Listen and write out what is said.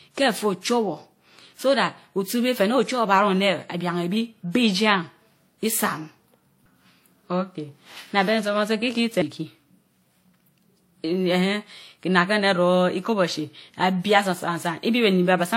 ke Fue Ochowor so that ochuweh oba riban yan, isa hi sen Fene aneh ébia ogwi beh eje yan, isa or nnan ben nsaan isa án ke ihi, eeehen ina ke bené ro ikorboche a bia saan saan saan, ibi béh be ni bé